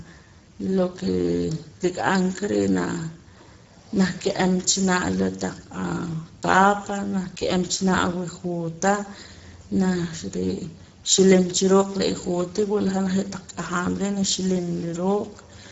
lo ke rik'am ka re' naa nah ke'am cha naa la taq apaapa nah ke'am cha naa' awejoota nah re' xilim cha rooq la ejoota wila je' janaj ta k'ajaam reh naxilim la rooq